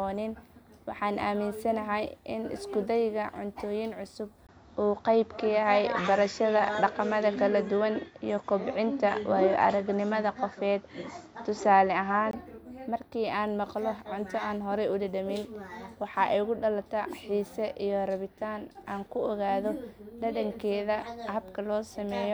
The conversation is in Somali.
aqoonin. Waxaan aaminsanahay in isku dayga cuntooyin cusub uu qayb ka yahay barashada dhaqamada kala duwan iyo kobcinta waayo aragnimada qofeed. Tusaale ahaan, markii aan maqlo cunto aan horey u dhadhamin, waxaa igu dhalata xiise iyo rabitaan aan ku ogaado dhadhankeeda, habka loo sameeyo,